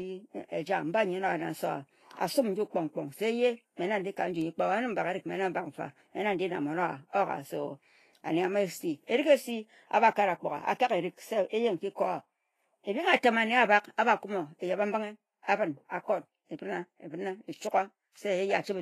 aǝm mba nyen-owa na nse-owa, asum nju se me na n-di na mon owa. Kpe o-yen-am bak erik, me na-m-bak-n-fa ka me na n-di na mon-owa o-bu erik esi, a-ba kare a kpok-gha se n-ki ko-wa e-bing a-tem anne a-bak a-ba faghe na-wut ka oyeba-mbing e-dik-e-t wok se e-yeh a-ko